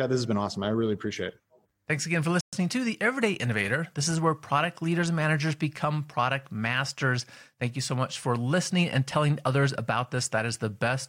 this has been awesome. I really appreciate it. Thanks again for listening to The Everyday Innovator. This is where product leaders and managers become product masters. Thank you so much for listening and telling others about this. That is the best